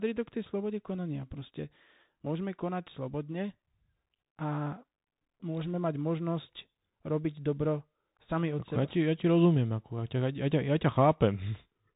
Patrí to k tej slobode konania. Proste môžeme konať slobodne a môžeme mať možnosť robiť dobro sami od ako seba. Ja ti, ja ti rozumiem, ako, ja, ťa, ja, ja, ja ťa chápem.